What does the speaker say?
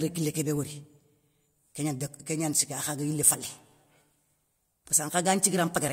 téré kilé kébé wori, kégnani dék kégna nthigui akhaga yilé falé, passk an nkha ga siguira mpaga